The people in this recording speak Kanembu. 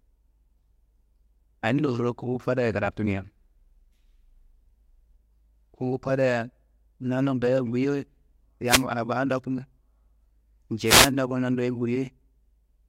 ayi lorro kumbu fadaya kiraku nia, kumbu fadaya nannum dayo buyoi yam abbaa ndoku, njirea ndoku nanno buyoi,